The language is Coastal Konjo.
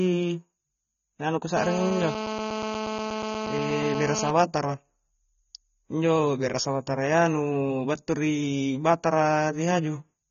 berasa batara, injo berasa batarayya nu battu ri batara ri haju